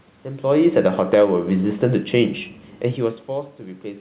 employees at the hotel were resistant to change and he was forced to replace